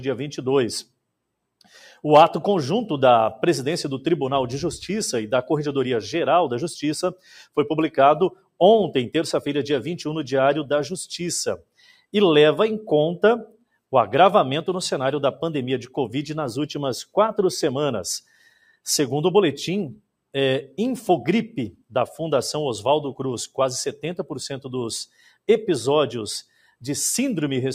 dia 22. O ato conjunto da presidência do Tribunal de Justiça e da Corregedoria Geral da Justiça foi publicado ontem, terça-feira, dia 21, no Diário da Justiça e leva em conta o agravamento no cenário da pandemia de Covid nas últimas quatro semanas. Segundo o boletim é, Infogripe da Fundação Oswaldo Cruz, quase 70% dos episódios de síndrome